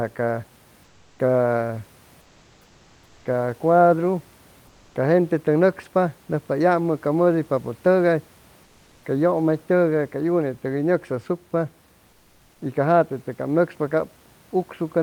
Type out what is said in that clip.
ca ca ca cuadru ca gentetʉc nʉcspa nʉjpa hʉy amʉ ca mʉdʉypapʉtʉgay ca yʉmaytʉgay cay unetʉgay hʉy nʉcsasucpa y ca jatetʉc nʉcspa cap